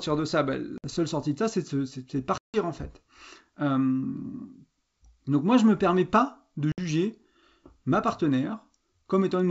sortir de ça ben, La seule sortie de ça, c'est de, partir en fait. Euh, donc moi, je ne me permets pas de juger ma partenaire comme étant une